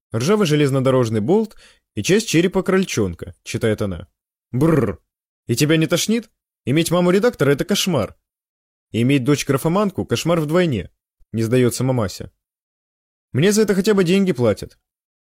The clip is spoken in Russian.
ржавый железнодорожный болт и часть черепа крольчонка, читает она. Бррр. И тебя не тошнит? Иметь маму редактора – это кошмар. Иметь дочь-графоманку – кошмар вдвойне, не сдается мамася. Мне за это хотя бы деньги платят.